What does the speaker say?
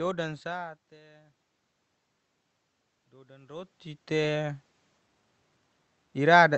dodan sa tea, dodan roti te,